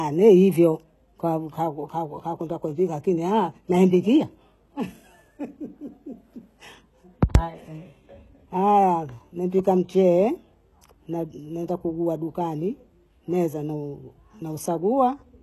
mie hivyo, kakwenda kuenjika kini nampikia. Aya nimpika mchele, naenda kugula dukani, nezano nausagua,